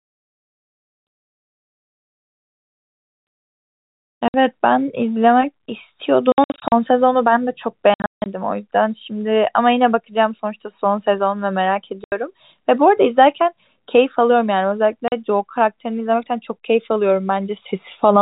Evet ben izlemek istiyordum ama son sezonu ben de çok beğenemedim o yüzden şimdi ama yine bakacağım sonuçta son sezon ve merak ediyorum. Ve bu arada izlerken keyif alıyorum yani özellikle Joe karakterini izlemekten çok keyif alıyorum. Bence sesi falan